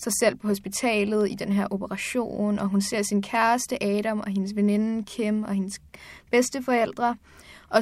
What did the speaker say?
sig selv på hospitalet i den her operation, og hun ser sin kæreste Adam og hendes veninde Kim og hendes bedsteforældre. Og